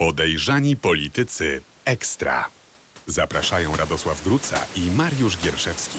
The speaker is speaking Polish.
Podejrzani politycy ekstra. Zapraszają Radosław Gruca i Mariusz Gierszewski.